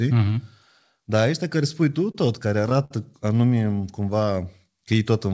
Mm-hmm. Dar ăștia care spui tu tot, care arată anume cumva că ei tot